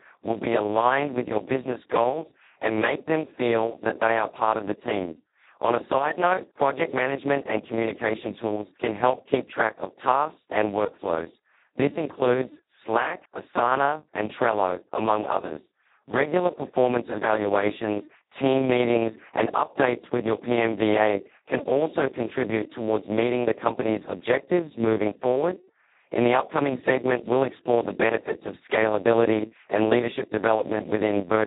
will be aligned with your business goals and make them feel that they are part of the team. On a side note, project management and communication tools can help keep track of tasks and workflows. This includes Slack, Asana, and Trello, among others. Regular performance evaluations, team meetings, and updates with your PMVA can also contribute towards meeting the company's objectives moving forward in the upcoming segment, we'll explore the benefits of scalability and leadership development within